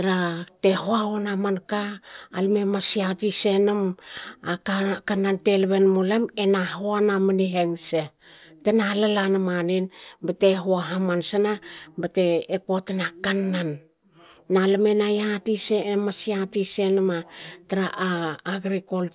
tra te hua wona manka. alme mas yati senum aka kannan te lben mulam ena hua namni hangse. tena lala nananin bte hua hamansana bte kotna kannan. Na lame na yati emas yati senna tra tra agriculture.